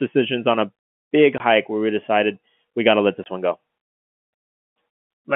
decisions on a big hike where we decided we got to let this one go. Let